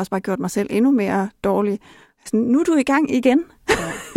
også bare gjort mig selv endnu mere dårlig. Sådan, altså, nu er du i gang igen. Ja.